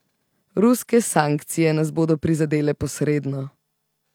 Ruske sankcije nas bodo prizadele posredno.